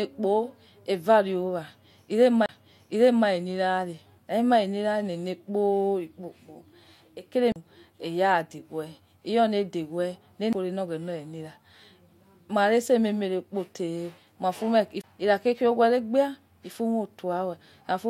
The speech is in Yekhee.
lekpo evare owa iremare lira re, ikha remare lira lekpo likpokpo aikere rue aiyedegwe. Iyira odegwe lila cocore llo oghena niru cuhieme rekpo makhi khouwe erebia kumie oto wo